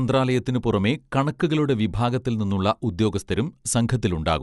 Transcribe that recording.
ധനമന്ത്രാലയത്തിനു പുറമെ കണക്കുകളുടെ വിഭാഗത്തിൽനിന്നുള്ള ഉദ്യോഗസ്ഥരും സംഘത്തിലുണ്ടാവും